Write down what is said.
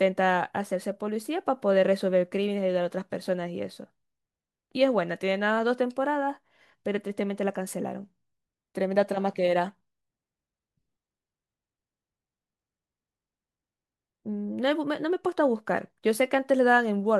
intenta hacerse policía para poder resolver crímenes y ayudar a otras personas y eso. Y es buena, tiene nada más dos temporadas, pero tristemente la cancelaron. Tremenda trama que era. Mm, No, he bu- me, no me he puesto a buscar. Yo sé que antes le daban en